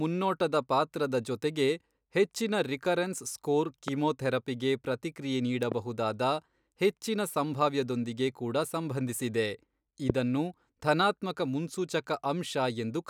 ಮುನ್ನೋಟದ ಪಾತ್ರದ ಜೊತೆಗೆ, ಹೆಚ್ಚಿನ ರಿಕರೆನ್ಸ್ ಸ್ಕೋರ್ ಕೀಮೋಥೆರಪಿಗೆ ಪ್ರತಿಕ್ರಿಯೆ ನೀಡಬಹುದಾದ ಹೆಚ್ಚಿನ ಸಂಭಾವ್ಯದೊಂದಿಗೆ ಕೂಡ ಸಂಬಂಧಿಸಿದೆ, ಇದನ್ನು ಧನಾತ್ಮಕ ಮುನ್ಸೂಚಕ ಅಂಶ ಎಂದು